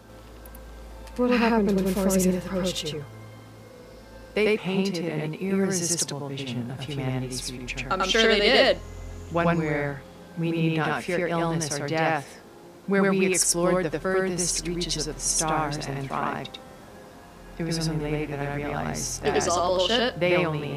What happened when Far Zenith approached you? They painted an irresistible vision of humanity's future. I'm sure they did. One where we need not fear illness or death, where we explored the furthest reaches of the stars and thrived. It was only later that I realized that it was all bullshit. They only